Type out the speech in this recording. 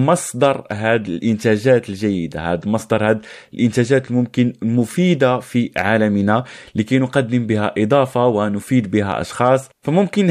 مصدر هاد الانتاجات الجيده هاد مصدر هاد الانتاجات الممكن مفيدة في عالمنا لكي نقدم بها اضافه ونفيد بها اشخاص فممكن